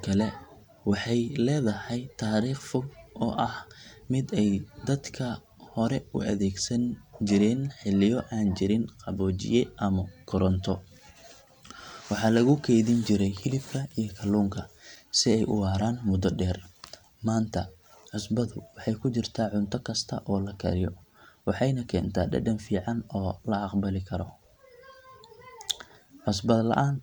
kale waxay leedahay taariikh fog oo ah mid ay dadka hore u adeegsan jireen xilliyo aan jirin qaboojiye ama koronto. Waxaa lagu kaydin jiray hilibka iyo kalluunka si ay u waaran muddo dheer. Maanta cusbadu waxay ku jirtaa cunto kasta oo la kariyo waxayna keentaa dhadhan fiican oo la aqbali karo. Cusbada la’aan